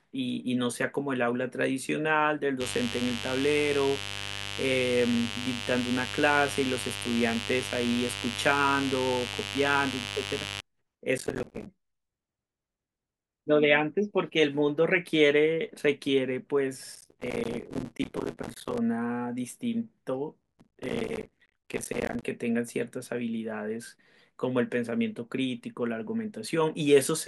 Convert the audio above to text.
y, y no sea como el aula tradicional del docente en el tablero, eh, dictando una clase y los estudiantes ahí escuchando, copiando, etcétera. Eso es lo que lo de antes, porque el mundo requiere, requiere pues eh, un tipo de persona distinto, eh, que sean, que tengan ciertas habilidades como el pensamiento crítico, la argumentación, y eso se